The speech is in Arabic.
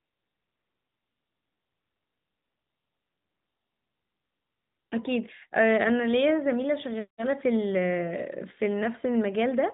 اكيد آه، انا ليا زميله شغاله في ال في نفس المجال ده